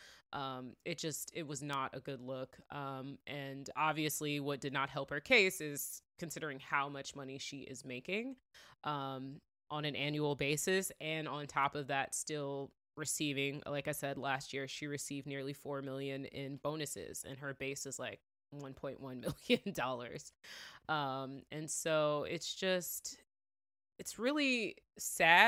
um, it just it was not a good look. Um, and obviously, what did not help her case is considering how much money she is making um, on an annual basis, and on top of that, still receiving like i said last year she received nearly 4 million in bonuses and her base is like 1.1 million dollars um and so it's just it's really sad